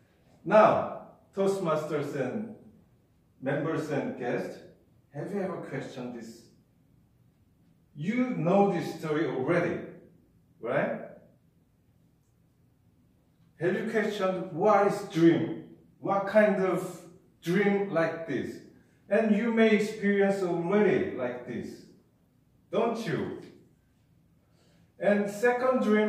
Now, Toastmasters and members and guests, have you ever questioned this? You know this story already, right? Have you questioned what is dream? What kind of dream like this? And you may experience already like this, don't you? And second dream